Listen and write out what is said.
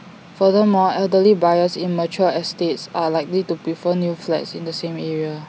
furthermore elderly buyers in mature estates are likely to prefer new flats in the same area